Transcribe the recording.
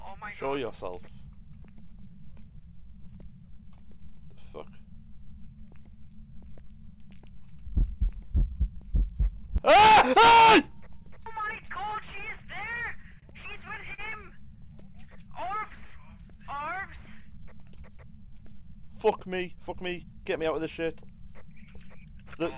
Oh my Show god. Show yourself. The fuck? Ah! ah! Oh my god, she is there! She's with him! Orbs! Orbs! Fuck me, fuck me, get me out of this shit. The,